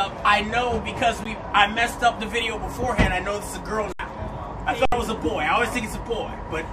up. I know because we I messed up the video beforehand. I know this is a girl now. I thought it was a boy. I always think it's a boy, but